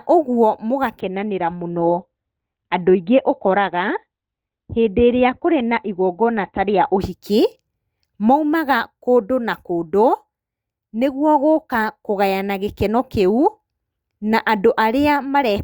ũguo mũgakenanĩra mũno. Andũ aingĩ ũkoraga, hĩndĩ ĩrĩa kwĩ na igongona ta rĩa ũhiki, maumaga kũndũ na kũndũ, nĩguo gũka kũgayana gĩkeno kĩu na andũ arĩa mareka